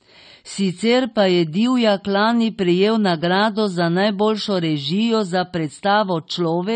Sicer pa je Divjak lani prejel nagrado za najboljšo režijo za predstavo Človek,